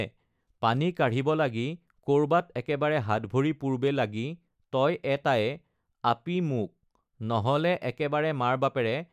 uhh পানী কাঢ়িব লাগি কৰবাত একেবাৰে হাত ভৰি পুৰবে লাগি তই এটায়ে আপী মোক নহ’লে একেবাৰে মাৰে-বাপেৰে